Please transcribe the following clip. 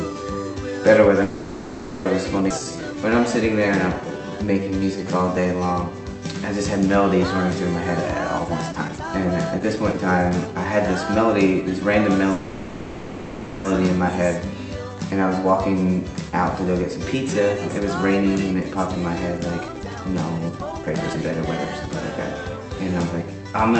day. Better weather was funny because when I'm sitting there and I'm making music all day long, I just had melodies running through my head at all points in time. And at this point in time, I had this melody, this random melody in my head, and I was walking out to go get some pizza. It was raining, and it popped in my head like, you know, pray for some better weather or something like that. And I was like, I'm